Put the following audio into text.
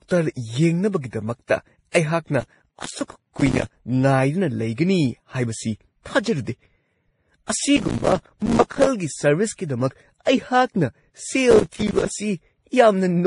ꯌꯦꯡꯅꯕꯒꯤꯗꯃꯛꯇ ꯑꯩꯍꯥꯛꯅ ꯑꯁꯨꯛ ꯀꯨꯏꯅ ꯉꯥꯏꯗꯨꯅ ꯂꯩꯒꯅꯤ ꯍꯥꯏꯕꯁꯤ ꯊꯥꯖꯔꯨꯗꯦ ! ꯑꯁꯤꯒꯨꯝꯕ ꯃꯈꯜꯒꯤ ꯁꯔꯕꯤꯁꯀꯤꯗꯃꯛ ꯑꯩꯍꯥꯛꯅ ꯁꯦꯜ ꯊꯤꯕ ꯑꯁꯤ ꯌꯥꯝꯅ